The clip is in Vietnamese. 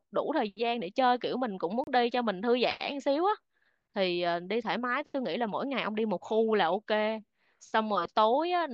đủ thời gian để chơi kiểu mình cũng muốn đi cho mình thư giãn xíu á thì ờ, đi thoải mái tôi nghĩ là mỗi ngày ông đi một khu là ok xong rồi tối á,